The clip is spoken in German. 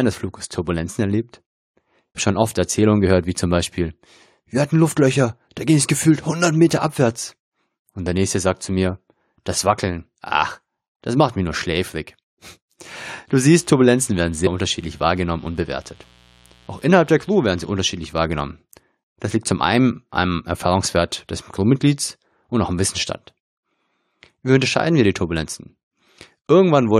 des Fluges Turbulenzen erlebt? habe schon oft Erzählungen gehört, wie zum Beispiel, wir hatten Luftlöcher, da ging es gefühlt 100 Meter abwärts. Und der nächste sagt zu mir, das Wackeln, ach, das macht mich nur schläfrig. Du siehst, Turbulenzen werden sehr unterschiedlich wahrgenommen und bewertet. Auch innerhalb der Crew werden sie unterschiedlich wahrgenommen. Das liegt zum einen am Erfahrungswert des Crewmitglieds, und auch im Wissensstand. Wie unterscheiden wir die Turbulenzen? Irgendwann wurden